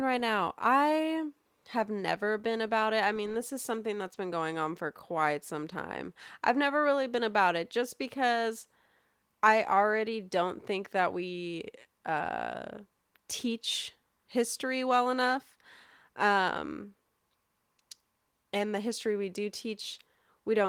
right now. I have never been about it. I mean, this is something that's been going on for quite some time. I've never really been about it just because I already don't think that we uh, teach history well enough. Um, and the history we do teach we don't